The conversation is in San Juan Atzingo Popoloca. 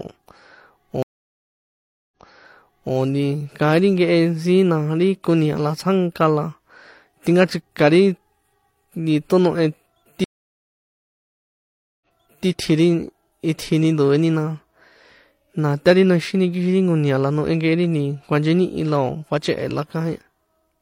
o̱ nti kaín ri nkehe siín na ri koni̱a̱ na tsjánka, la tinka chrika ri nti tonohe ti tjiri itjini ndo̱eni na, na tari noexini kixin ri jnko ni̱a̱ la, nohe nkeri kuanchenihi la o̱ kjuachéhe̱ la kaín.